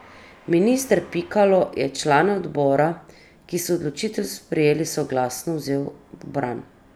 Minister Pikalo je člane odbora, ki so odločitev sprejeli soglasno, vzel v bran.